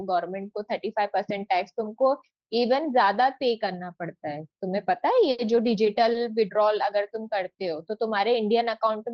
government को thirty five percent tax तुमको even ज्यादा पे करना पड़ता है तुम्हें पता है ये जो डिजिटल विड्रॉल अगर तुम करते हो तो तुम्हारे इंडियन अकाउंट